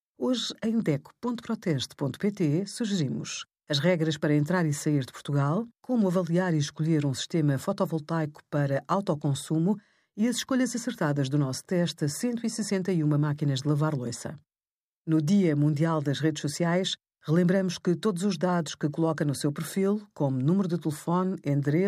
Hoje, em DECO.proteste.pt, sugerimos as regras para entrar e sair de Portugal, como avaliar e escolher um sistema fotovoltaico para autoconsumo e as escolhas acertadas do nosso teste 161 máquinas de lavar louça. No Dia Mundial das Redes Sociais, Relembramos que todos os dados que coloca no seu perfil, como número de telefone, endereço